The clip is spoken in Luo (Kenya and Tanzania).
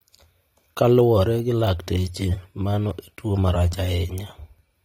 Kaluwore gi lakteche, mano en tuwo marach ahinya.